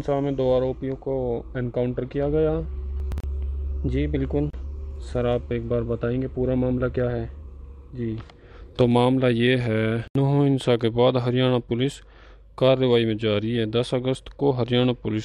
हिंसा में दो आरोपियों को एनकाउंटर किया गया जी बिल्कुल सर आप एक बार बताएंगे पूरा मामला क्या है जी तो मामला ये है नुह हिंसा के बाद हरियाणा पुलिस कार्रवाई में जा रही है दस अगस्त को हरियाणा पुलिस